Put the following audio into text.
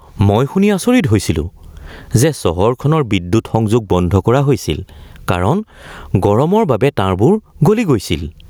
মই শুনি আচৰিত হৈছিলো যে চহৰখনৰ বিদ্যুৎ সংযোগ বন্ধ কৰা হৈছিল কাৰণ গৰমৰ বাবে তাঁৰবোৰ গলি গৈছিল!